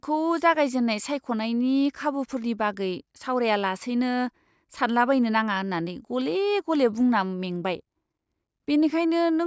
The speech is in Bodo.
जागायजेन्नाय सायख'नायनि खाबुफोरनि बागै सावरायालासैनो सानलाबायनो नाङा होन्नानै गले गले बुंना मेंबाय, बेनिखायनो नों